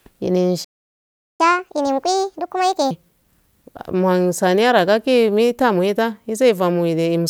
Innensha inenkui ddukkuma yeke muhan sane yaro gake mitamyeta iseye famohe